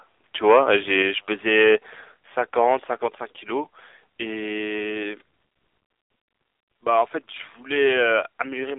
tu vois, j'ai, je pesais 50, 55 kilos, et bah en fait, je voulais euh, améliorer